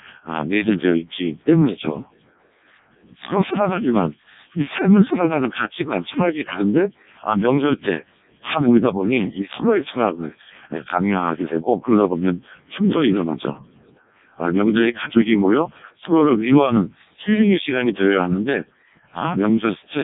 아, 내재되어 있기 때문이죠. 서로 사랑하지만 이 삶을 살아가는 가치관, 철학이 다른데 아, 명절 때 다 모이다 보니 이 서로의 철학을 예, 강요하게 되고 그러다 보면 충돌이 일어나죠. 아, 명절이 가족이 모여 서로를 위로하는 힐링의 시간이 되어야 하는데 아, 명절 스트레스라